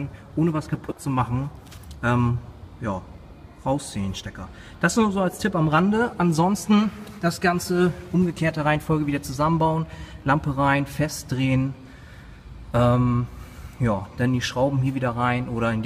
ohne was kaputt zu machen, ähm, ja, rausziehen Stecker. Das nur so als Tipp am Rande. Ansonsten das Ganze umgekehrte Reihenfolge wieder zusammenbauen, Lampe rein, festdrehen. Ähm, ja, dann die Schrauben hier wieder rein oder in